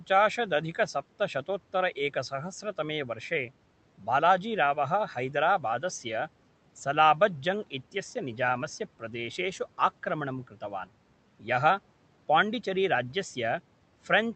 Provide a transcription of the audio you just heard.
एकपञ्चाशदधिकसप्तशतोत्तरएकसहस्रतमे वर्षे, बालाजीरावः हैदराबादस्य सलाबतजङ्ग् इत्यस्य निजामस्य प्रदेशेषु आक्रमणं कृतवान्, यः पाण्डिचेरीराज्यस्य फ़्रेञ्च्